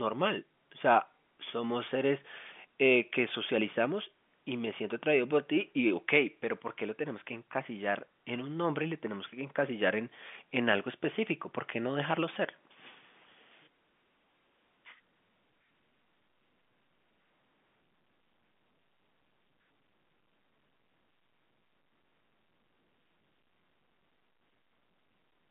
normal. O sea, somos seres eh, que socializamos y me siento atraído por ti y ok, pero ¿por qué lo tenemos que encasillar en un nombre y le tenemos que encasillar en, en algo específico? ¿Por qué no dejarlo ser?